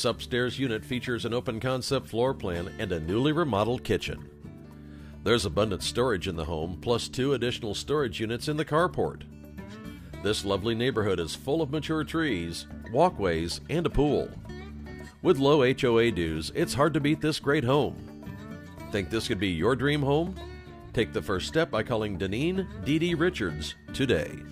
upstairs unit features an open concept floor plan and a newly remodeled kitchen. There's abundant storage in the home, plus two additional storage units in the carport. This lovely neighborhood is full of mature trees, walkways, and a pool. With low HOA dues, it's hard to beat this great home. Think this could be your dream home? Take the first step by calling Denean D.D. Richards today.